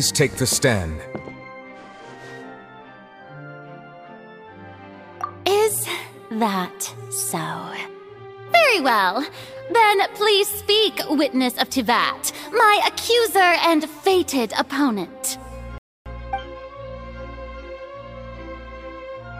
take the stand. that so? Very well. Then please speak, witness of Teyvat, my accuser and fated opponent.